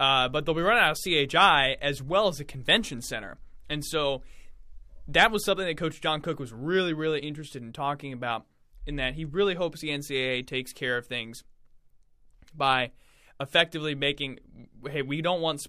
Uh, but they'll be running out of CHI as well as the convention center, and so that was something that Coach John Cook was really, really interested in talking about. In that he really hopes the NCAA takes care of things by effectively making hey we don't want